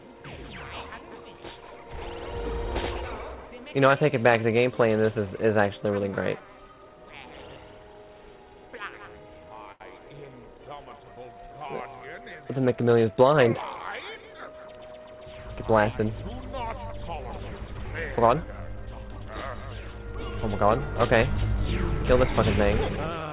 You know, I take it back. The gameplay in this is, is actually really great. Doesn't make a million blind. Get blasted. Hold on. Oh my god. Okay. Kill this fucking thing. No.